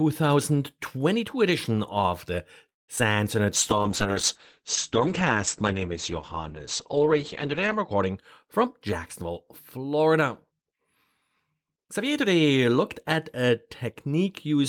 2022 edition of the SANS and Storm Center's Stormcast. My name is Johannes Ulrich and today I'm recording from Jacksonville, Florida. Xavier today looked at a technique used